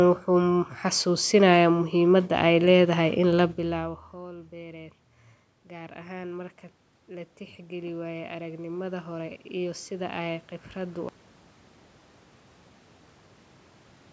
wuxuu xasuusinaaya muhiimada aay ledahay in la bilaabo howl beereed, gaar ahaan marka la tix galiyo wayo aragnimadi hore iyo sida eey khibrada.